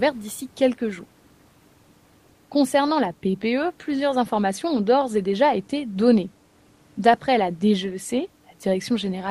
ouvertes d'ici quelques jours. Concernant la PPE, plusieurs informations ont d'ores et déjà été données. D'après la DGEC, la Direction générale